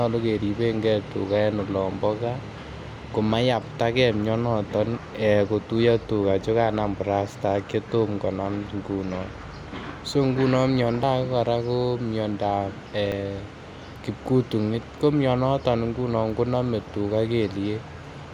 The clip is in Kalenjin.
nyoluu keribengee tuga en olombo gaa komayapta gee mionoton kotuyo tuga che kanam burasta ak che Tomo konam ngunon so ngunon miondo age ko miondap kipkutunyit ko mionoton ngunon konome tuga kelyek